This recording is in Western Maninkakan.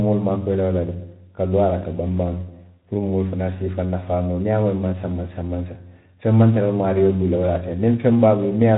moolu maakoyi la wo la le ka loo a la, ka banbaŋ puru moolu fanaŋ se i faŋ nafaa noo niŋ i ye a moyi mansa, mansa mansa, feŋ maŋ tara i maario bulu le wo le ye a tinna niŋ feŋ be a bulu miŋ ye a